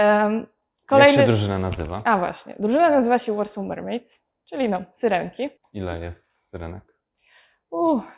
Um, kolejny... Jak się drużyna nazywa? A właśnie, drużyna nazywa się Warsaw Mermaids, czyli no, syrenki. Ile jest syrenek? Uff,